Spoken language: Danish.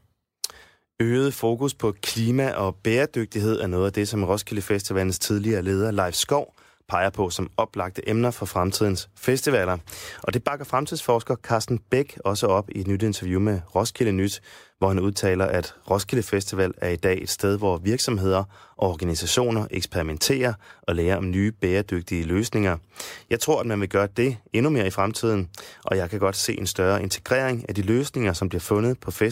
Øget fokus på klima og bæredygtighed er noget af det, som Roskilde Festivalens tidligere leder, Leif Skov, peger på som oplagte emner for fremtidens festivaler. Og det bakker fremtidsforsker Carsten Bæk også op i et nyt interview med Roskilde Nyt, hvor han udtaler, at Roskilde Festival er i dag et sted, hvor virksomheder og organisationer eksperimenterer og lærer om nye bæredygtige løsninger. Jeg tror, at man vil gøre det endnu mere i fremtiden, og jeg kan godt se en større integrering af de løsninger, som bliver fundet på